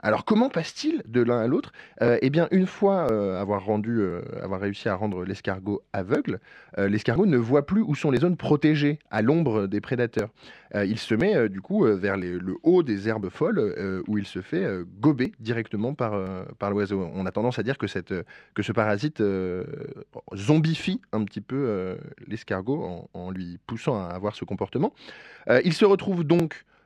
Alors comment passe-t-il de l'un à l'autre euh, Eh bien, une fois euh, avoir, rendu, euh, avoir réussi à rendre l'escargot aveugle, l'escargot ne voit plus où sont les zones protégées à l'ombre des prédateurs. il se met du coup vers le haut des herbes folles où il se fait gober directement par, par l'oiseau. On a tendance à dire que, cette, que ce parasite zombifie un petit peu l'escargot en, en, lui poussant à avoir ce comportement. il se retrouve donc